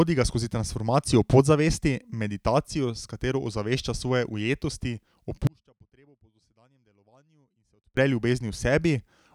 Vodi ga skozi transformacijo podzavesti, meditacijo, s katero ozavešča svoje ujetosti, opušča odpre ljubezni v sebi,